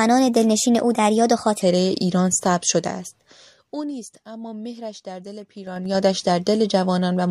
سخنان دلنشین او در یاد و خاطره ایران ثبت شده است او نیست اما مهرش در دل پیران یادش در دل جوانان و